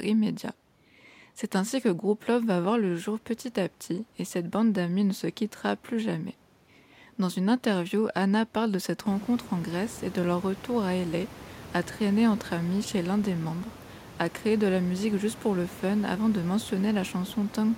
immédiat. C'est ainsi que Group Love va voir le jour petit à petit et cette bande d'amis ne se quittera plus jamais. Dans une interview, Anna parle de cette rencontre en Grèce et de leur retour à LA, à traîner entre amis chez l'un des membres, à créer de la musique juste pour le fun avant de mentionner la chanson Tongue